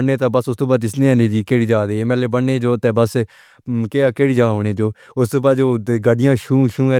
بننے تھے بس اس تو بعد دس نے ہے نہ جی کیر جاتے ہیں ملے بننے جو تے بس کیا کیریج آ ہونی جو اس بعد جو گاڑیاں شو شو ایری